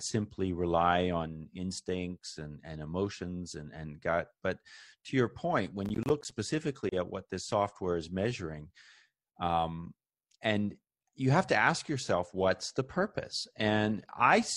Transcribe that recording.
simply rely on instincts and, and emotions and, and gut. But to your point, when you look specifically at what this software is measuring, um, and you have to ask yourself, what's the purpose? And I